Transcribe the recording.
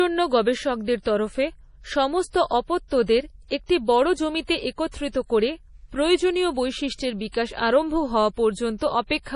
জন্য গবেষকদের তরফে সমস্ত অপত্যদের একটি বড় জমিতে একত্রিত করে প্রয়োজনীয় বৈশিষ্ট্যের বিকাশ আরম্ভ হওয়া পর্যন্ত অপেক্ষা